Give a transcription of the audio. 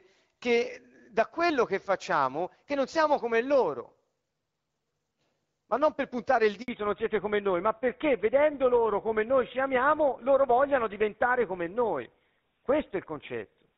che da quello che facciamo, che non siamo come loro. Ma non per puntare il dito non siete come noi, ma perché vedendo loro come noi ci amiamo, loro vogliano diventare come noi. Questo è il concetto.